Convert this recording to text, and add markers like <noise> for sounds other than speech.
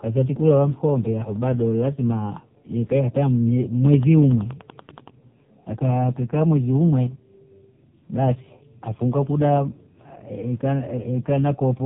kazi ati kuya ya mkombe haubadoile lazima ikae hata <hesitation> mwezi umwe, aka akaa mwezi umwe, basi afunga kuda <hesitation> ka na kopo,